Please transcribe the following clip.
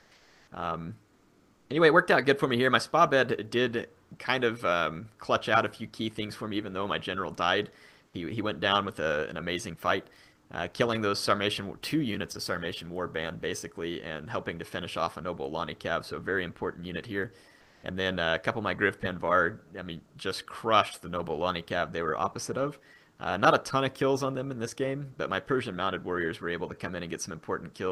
Um, anyway, it worked out good for me here. My Spahbed did kind of um, clutch out a few key things for me, even though my general died. He, he went down with a, an amazing fight, uh, killing those Sarmatian two units of Sarmatian warband basically, and helping to finish off a noble Alani Cav, so a very important unit here. And then uh, a couple of my Grivpanvar, I mean, just crushed the noble Alani Cav they were opposite of. Uh, not a ton of kills on them in this game, but my Persian mounted warriors were able to come in and get some important kills.